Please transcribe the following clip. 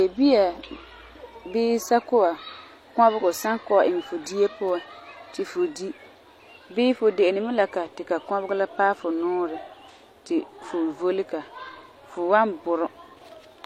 deebia bii sakua kɔbegɔ san kɔ'ɛ iŋɛ fu dia puan ti fu di bii fu de'eni mɛ la ka ti ka kɔbegɔ la paɛ fu nuuren, ti fu vole ka. Fu wan burum.